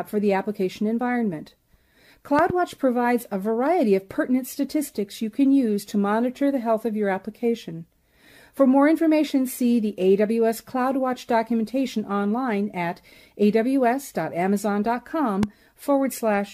for the application environment. CloudWatch provides a variety of pertinent statistics you can use to monitor the health of your application. For more information, see the AWS CloudWatch documentation online at aws.amazon.com forward slash